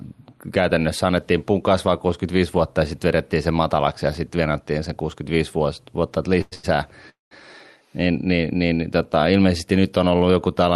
käytännössä annettiin puun kasvaa 65 vuotta ja sitten vedettiin sen matalaksi ja sitten venattiin sen 65 vuotta lisää. Niin, niin, niin tota, ilmeisesti nyt on ollut joku tällainen